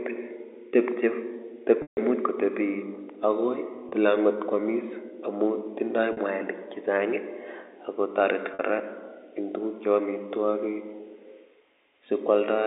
tepche imuch kotebi agoi tile amgot kwamis amu tinye mwanik chechang akotoreti kora eng tuguk cheu amitwagik chepkeoldoi